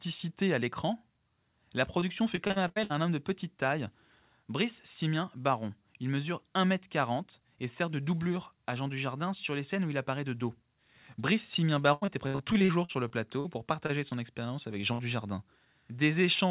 d'authenticité à l'écran, la production fait quand même appel à un homme de petite taille, Brice Simien Baron. Il mesure 1m40 et sert de doublure à Jean Dujardin sur les scènes où il apparaît de dos. Brice Simien Baron était présent tous les jours sur le plateau pour partager son expérience avec Jean Dujardin. Des échanges